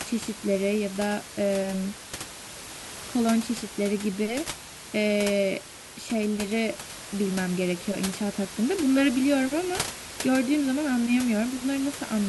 çeşitleri ya da eee, kolon çeşitleri gibi eee, şeyleri bilmem gerekiyor inşaat hakkında. Bunları biliyorum ama gördüğüm zaman anlayamıyorum. Bunları nasıl